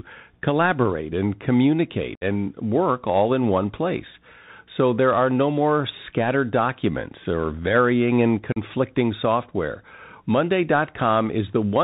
collaborate and communicate and work all in one place. So there are no more scattered documents or varying and conflicting software. Monday.com is the one